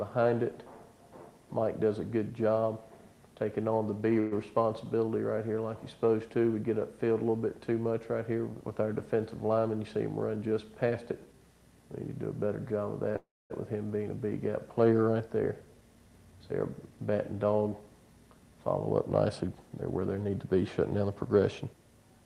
behind it. Mike does a good job taking on the B responsibility right here like he's supposed to. We get upfield a little bit too much right here with our defensive lineman. You see him run just past it. We need to do a better job of that with him being a B-gap player right there. See our batting dog follow up nicely where they need to be, shutting down the progression.